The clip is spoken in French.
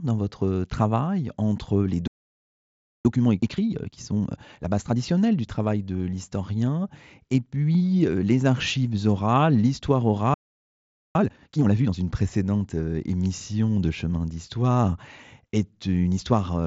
dans votre travail entre les documents écrits, euh, qui sont la base traditionnelle du travail de l'historien, et puis les archives orales, l'histoire orale qui, on l'a vu dans une précédente émission de Chemin d'Histoire, est une histoire, euh,